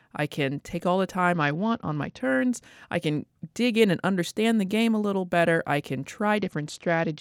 I can take all the time I want on my turns. I can dig in and understand the game a little better. I can try different strategies.